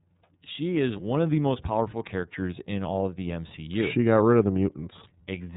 she is one of the most powerful characters in all of the MCU. She got rid of the mutants.